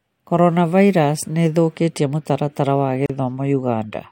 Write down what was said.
Coronavirus nĩĩthũkĩtie mũtaratara wa gĩthomo Uganda